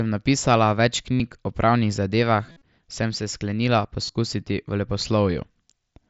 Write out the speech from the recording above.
napisala več knjig o pravnih zadevah, sem se sklenila poskusiti v leposlovju.